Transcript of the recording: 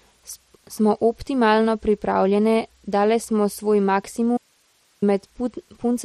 Smo optimalno pripravljene, dale smo svoj maksimum med puncami